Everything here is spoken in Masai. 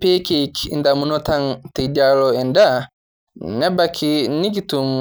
peekiik indamunot ang' teidialo endaa nebaki nekitum